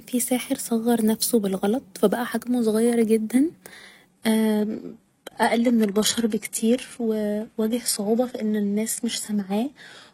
في ساحر صغر نفسه بالغلط فبقى حجمه صغير جدا اقل من البشر بكتير و واجه صعوبة في ان الناس مش سامعاه